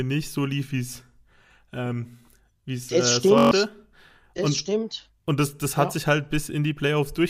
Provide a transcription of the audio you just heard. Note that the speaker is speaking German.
nicht so lief, wie ähm, es äh, sollte. Es stimmt. Und das, das hat ja. sich halt bis in die Playoffs